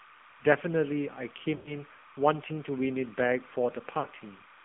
definitely I came in wanting to win it back for the party